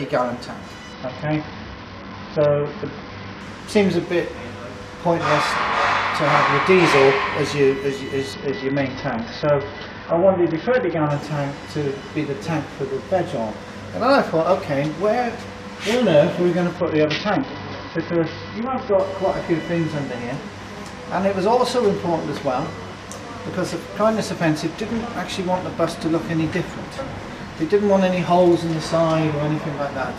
gallon tank, okay? So it seems a bit pointless to have your diesel as, you, as, as, as your main tank. So I wanted the 30 gallon tank to be the tank for the veg on. And I thought, okay, where on earth are we going to put the other tank? Because you have got quite a few things under here. And it was also important as well because the kindness offensive didn't actually want the bus to look any different. They didn't want any holes in the side or anything like that.